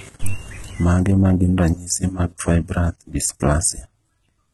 Mage magin ranyisi mag fibrous dysplasia